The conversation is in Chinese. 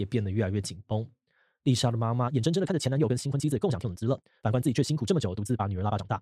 变得越来越紧绷。丽莎的妈妈眼睁睁的看着前男友跟新婚妻子共享天伦之乐，反观自己却辛苦这么久，独自把女儿拉巴长大。